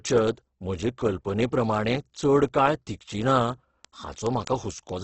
बचत म्हजे कल्पनेप्रमाणें चड काळ तिगचीना हाचो म्हाका हुसको